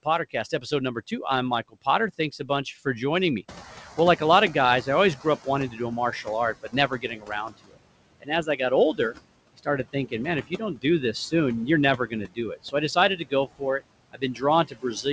Pottercast, episode number two. I'm Michael Potter. Thanks a bunch for joining me. Well, like a lot of guys, I always grew up wanting to do a martial art, but never getting around to it. And as I got older, I started thinking, man, if you don't do this soon, you're never going to do it. So I decided to go for it. I've been drawn to Brazilian Jiu